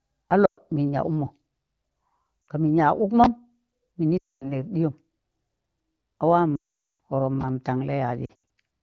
alọb mịn ya ụkmọ. Ka mịn yak ụkmọm mịnị nẹr ɗịyọm, a waam wọrọp mam tanlẹ yazị,